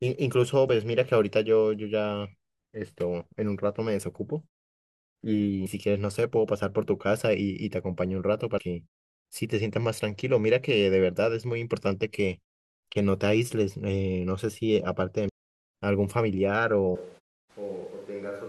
in- incluso pues mira que ahorita yo, yo ya esto, en un rato me desocupo y, si quieres, no sé, puedo pasar por tu casa y, y te acompaño un rato para que si te sientas más tranquilo. Mira que de verdad es muy importante que, que no te aísles. Eh, no sé si eh, aparte de algún familiar o, o, o tengas